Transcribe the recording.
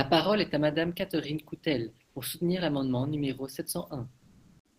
parole est à Madame Catherine Coutelle, pour soutenir l’amendement n° sept cent un.